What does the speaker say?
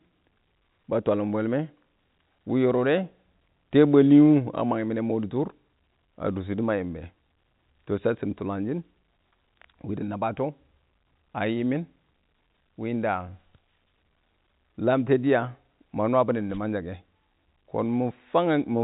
ba twalim bwɛlmɛ wɪ yɔrɔb dɛ, tɛɛ bwɛl nɪrɪ wʊ a mang yɪmɪnɛ dɪ toor a dʊr shɪdɔ wɪ ma yɪmbɛ. Tɔ shasshɪm tʊlangshɪn wɪ dɪ nabba tɔ a yɪɪm mɪn wɪ ɪng da a lamte dɪya na nwabɔ dɪ nɪmansha kɛ, kɔn mɪ fangɪn mɪ